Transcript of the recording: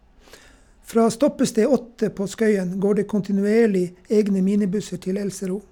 Fra stoppested 8 på Skøyen går det kontinuerlig egne minibusser til Elsero.